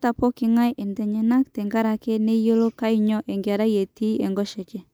pokingae induat enyenak tenkaraki neyiolo kanyio enkerai etii enkoshoke